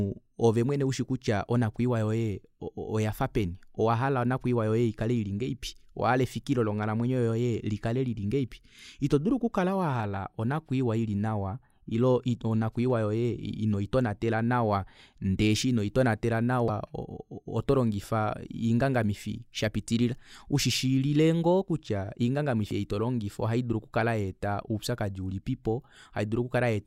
oove mwene ushikutya onakwiiwa yoye oyafa peni owahala onakwiiwa yoye ikale ili ngahelipi owahala efikilo longhalamwenyo yoye likale lili ngahelipi ito dulu okukala wahala onakwiiwa ili nawa ile onakwiiwa yoye ino itonatela nawa ndee eshi ino itonatela nawa otolongifa iingangamifi shapitilila ushishilile ngoo kutya oingangamwifi ei tolongifa ohaidulu okukala oipyakadi ulipipo ohaidulu okukala yaeta